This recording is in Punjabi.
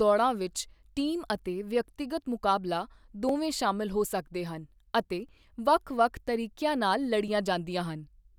ਦੌੜਾਂ ਵਿੱਚ ਟੀਮ ਅਤੇ ਵਿਅਕਤੀਗਤ ਮੁਕਾਬਲਾ ਦੋਵੇਂ ਸ਼ਾਮਲ ਹੋ ਸਕਦੇ ਹਨ ਅਤੇ ਵੱਖ ਵੱਖ ਤਰੀਕਿਆਂ ਨਾਲ ਲੜੀਆਂ ਜਾਂਦੀਆਂ ਹਨ।